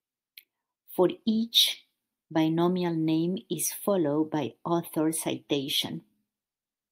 For each, binomial name is followed by author citation.